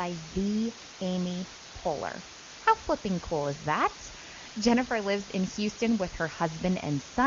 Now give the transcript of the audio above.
by the Amy Poehler. How flipping cool is that? Jennifer lives in Houston with her husband and son,